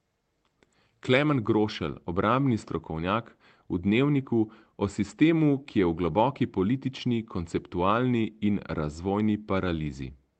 Klemen Grošelj, obrambni strokovnjak, v Dnevniku, o sistemu, ki je v globoki politični, konceptualni in razvojni paralizi.